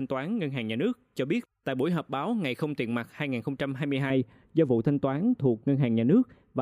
toán Ngân hàng Nhà nước cho biết tại buổi họp báo ngày không tiền mặt 2022 do vụ thanh toán thuộc Ngân hàng Nhà nước và